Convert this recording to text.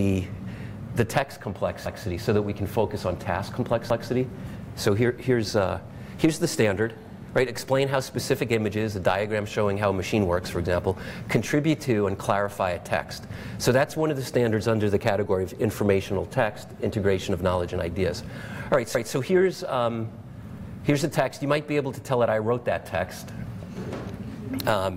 the, the text complexity so that we can focus on task complexity. So here, here's, uh, here's the standard. Right, explain how specific images, a diagram showing how a machine works, for example, contribute to and clarify a text. So that's one of the standards under the category of informational text, integration of knowledge and ideas. All right, so here's, um, here's a text. You might be able to tell that I wrote that text. Um,